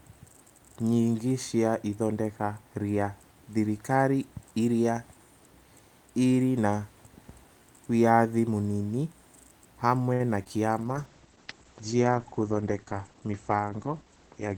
nyingĩ cia ithondeka rĩa thirikari iria ĩrĩ na wĩyathi mũnini (SAGAs) hamwe na Kĩama gĩa Gũthondeka Mĩbango ya